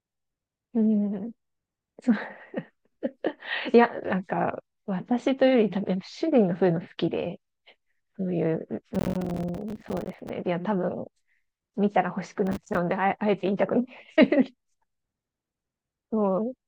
うん。そういや、なんか、私というより多分、主人がそういうの好きで、そういう、うん、そうですね。いや、多分、見たら欲しくなっちゃうんで、あえ、あえて言いたくない。そう。